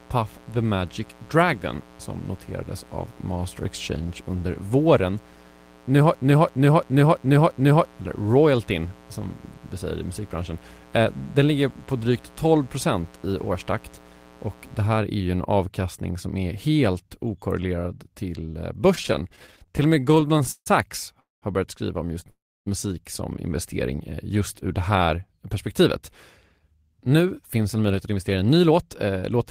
Puff the Magic Dragon som noterades av Master Exchange under våren. Nu har eller royaltyn som vi säger i musikbranschen. Eh, den ligger på drygt 12 i årstakt och det här är ju en avkastning som är helt okorrelerad till börsen. Till och med Goldman Sachs har börjat skriva om just musik som investering just ur det här perspektivet. Nu finns en möjlighet att investera i en ny låt. Eh, låten